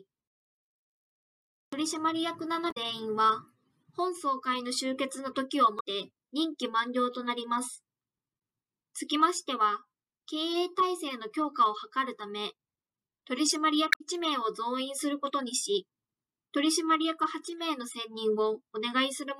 取締役7全員は本総会の終結の時をもて任期満了となります。つきましては、経営体制の強化を図るため、取締役1名を増員することにし、取締役8名の選任をお願いするも